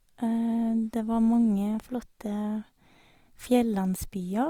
Det var mange flotte fjellandsbyer.